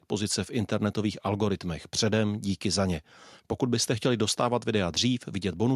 pozice v internetových algoritmech. Předem díky za ně. Pokud byste chtěli dostávat videa dřív, vidět